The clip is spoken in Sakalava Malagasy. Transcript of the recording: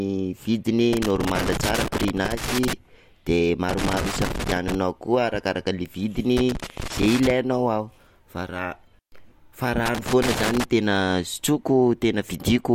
vidiny, normal tsara prixn'azy de maromaro isafidianana koa arakaraka le vidiny zay ilainao ao, fa ra- fa rano foana zany no tena sotroiko- vidiko